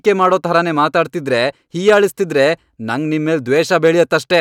ಮಾಡೋ ಥರನೇ ಮಾತಾಡ್ತಿದ್ರೆ, ಹೀಯಾಳಿಸ್ತಿದ್ರೆ ನಂಗ್ ನಿಮ್ಮೇಲ್ ದ್ವೇಷ ಬೆಳ್ಯತ್ತಷ್ಟೇ.